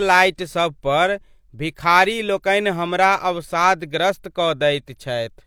लाइटसभ पर भिखारीलोकनि हमरा अवसादग्रस्त कऽ दैत छथि।